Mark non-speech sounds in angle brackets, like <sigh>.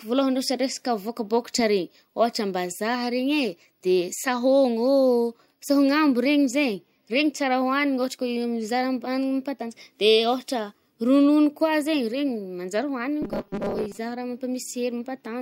vôlôhany resadresaka vôkabôkatra regny, ôhatra mbazaha regny e, de sohôgno ô, sahognambo regny zay e, regny tsara ohanigny ôhatra kà <hesitation> izaha raha <hesitation> <unintelligible> mpa-mampatanjaka. De ôhatra ronono koà zay, regny <hesitation> manjary ohanigny koà ko mbô izah raha mampamisy hery, mampatanjaka.